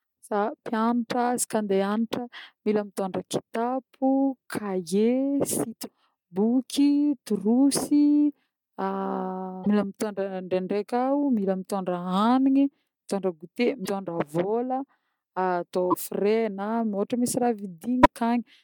Zah mpianatra izy koà andeha hianatra: mila mitôndra kitapo, cahier, sitylo, boky, troussy, mila mitondra ndraindray koa mila mitôndra hanigny, mitondra goûté, mitondra vôla atô frais na ohatra misy raha vidigny akagny,